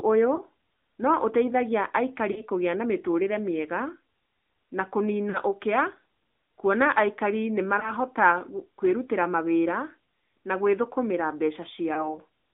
ũyũ, no ũteithagia aikari kũgĩa na mĩtũrĩre miega, na kũnina ũkĩa, kũona aikari nĩ marahota kwĩrutĩra mawĩra, na kwĩthũkũmĩra mbeca ciao.